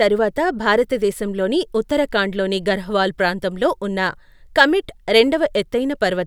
తరువాత భారతదేశంలోని ఉత్తరాఖండ్లోని గర్హ్వాల్ ప్రాంతంలో ఉన్న కమెట్ రెండవ ఎత్తైన పర్వతం.